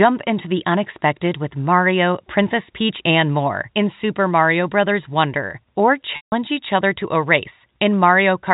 Jump into the unexpected with Mario, Princess Peach, and more in Super Mario Bros. Wonder, or challenge each other to a race in Mario Kart